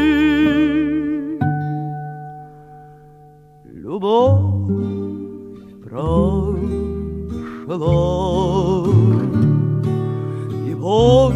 прошло, и